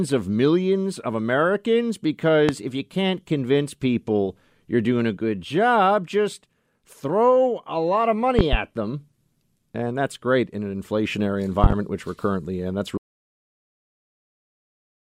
of millions of Americans, because if you can't convince people you're doing a good job, just throw a lot of money at them. And that's great in an inflationary environment, which we're currently in. That's really